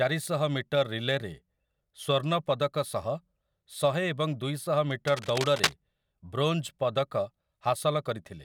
ଚାରିଶହ ମିଟର ରିଲେରେ ସ୍ୱର୍ଣ୍ଣ ପଦକ ସହ ଶହେ ଏବଂ ଦୁଇଶହ ମିଟର ଦୌଡ଼ରେ ବ୍ରୋଞ୍ଜ୍ ପଦକ ହାସଲ କରିଥିଲେ ।